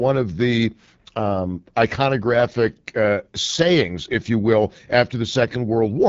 one of the um, iconographic uh, sayings, if you will, after the Second World War,